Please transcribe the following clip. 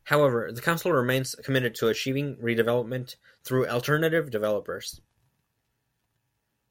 However, the council remains committed to achieving the redevelopment through alternative developers.